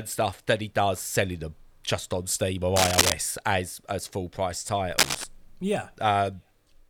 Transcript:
stuff than he does selling them just on Steam or iOS as as full price titles. Yeah. Um,